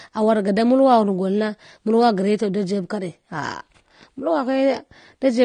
awarga da mulwa ghune golna mulwa gre toh da yeb ka re ah mulwaghe da yeb